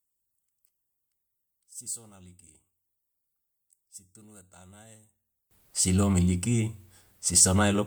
siso naliki situnua tanae silo miliki si samae